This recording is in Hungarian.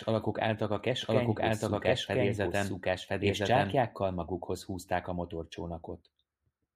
alakok álltak a keskeny, hosszúkás fedélzeten, és csáklyákkal magukhoz húzták a motorcsónakot.